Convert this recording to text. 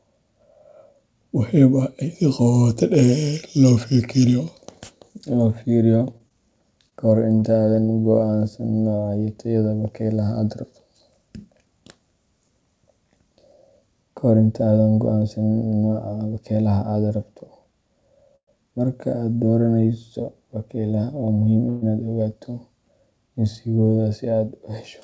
muhiim ah in si qoto dheer loo fiiriyo ka hor inta aadan go’aansan nooca iyo tayada bakaylaha aad rabto. Marka aad dooranayso bakaylaha, waa muhiim inaad ogaato jinsigooda si aad u hesho